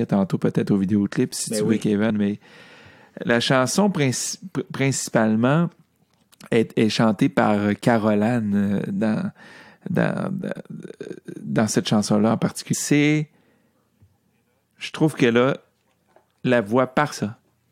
tantôt peut-être au vidéoclip si ben tu veux, Kevin, mais la chanson principalement est, est, chantée par Caroline euh, dans, dans, dans cette chanson-là en particulier. c'est, je trouve qu'elle a la voix parfaite ça.